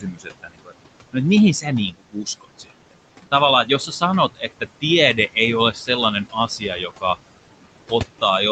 kysymys, että, kuin, niinku, että, no, että mihin sä kuin niinku uskot sitten? Tavallaan, että jos sä sanot, että tiede ei ole sellainen asia, joka ottaa